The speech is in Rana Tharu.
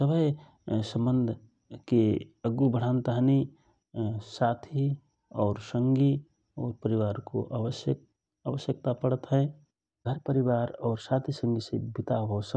सवय सम्बन्धके अग्गु बढान तहनी साथी, संगि औ परिवारको आवश्यक्ता पडत हए । घरपरिवार और साथि संगि से विताओ भव